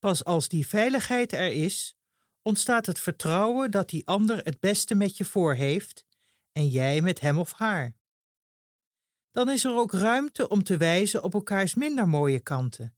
Pas als die veiligheid er is, ontstaat het vertrouwen dat die ander het beste met je voor heeft en jij met hem of haar. Dan is er ook ruimte om te wijzen op elkaars minder mooie kanten